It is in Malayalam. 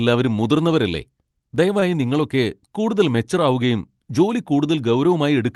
നിങ്ങളെല്ലാവരും മുതിർന്നവരല്ലേ! ദയവായി നിങ്ങളൊക്കെ കൂടുതൽ മെച്വർ ആവുകയും ജോലി കൂടുതൽ ഗൗരവമായി